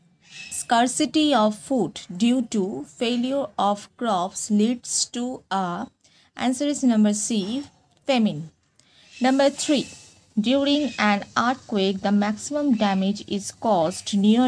Scarcity of food due to failure of crops leads to a answer is number C, famine. Number 3. During an earthquake, the maximum damage is caused near